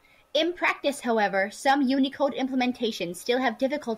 In practice, however, some Unicode implementations still have difficulties